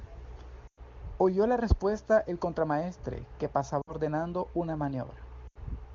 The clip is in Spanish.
oyó la respuesta el contramaestre, que pasaba ordenando una maniobra